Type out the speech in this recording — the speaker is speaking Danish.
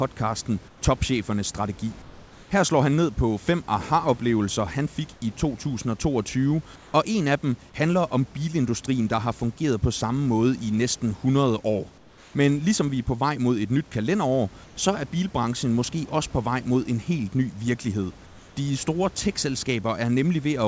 podcasten Topchefernes Strategi. Her slår han ned på fem aha-oplevelser, han fik i 2022, og en af dem handler om bilindustrien, der har fungeret på samme måde i næsten 100 år. Men ligesom vi er på vej mod et nyt kalenderår, så er bilbranchen måske også på vej mod en helt ny virkelighed. De store tech-selskaber er nemlig ved at